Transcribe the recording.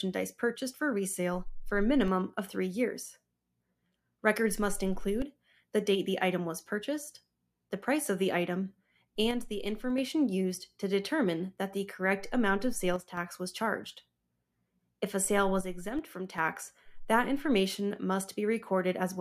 merchandise purchased for resale for a minimum of three years. Records must include the date the item was purchased, the price of the item, and the information used to determine that the correct amount of sales tax was charged. If a sale was exempt from tax, that information must be recorded as